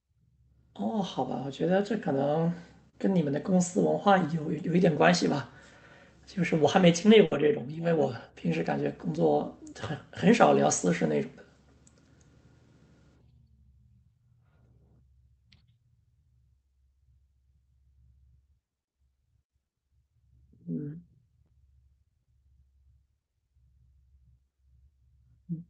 哦，好吧，我觉得这可能跟你们的公司文化有有一点关系吧。就是我还没经历过这种，因为我平时感觉工作很很少聊私事那种的。